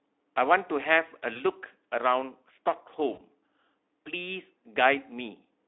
I want to have a look around Stockholm please guide me